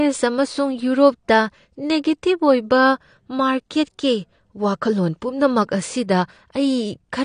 ꯑꯦꯁ. ꯑꯃꯁꯨꯡ ꯌꯨꯔꯣꯞꯇ ꯅꯦꯒꯦꯖꯤꯕ ꯑꯣꯏꯕ ꯃꯥꯔꯀꯦꯠꯀꯤ ꯋꯥꯈꯜꯂꯣꯟ ꯄꯨꯝꯅꯃꯛ ꯑꯁꯤꯗ ꯑꯩ